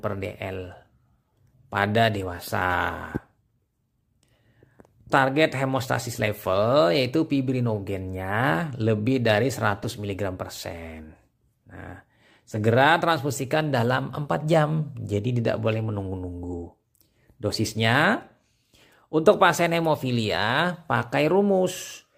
per dl pada dewasa target hemostasis level yaitu fibrinogennya lebih dari 100 mg persen. Nah, segera transfusikan dalam 4 jam, jadi tidak boleh menunggu-nunggu. Dosisnya, untuk pasien hemofilia pakai rumus